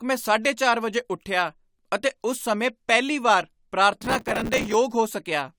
ਮੈਂ ਸਾਢੇ ਚਾਰ ਵਜੇ ਉੱਠਿਆ ਅਤੇ ਉਸ ਸਮੇਂ ਪਹਿਲੀ ਵਾਰ ਪ੍ਰਾਰਥਨਾ ਕਰਨ ਦੇ ਯੋਗ ਹੋ ਸਕੀਆ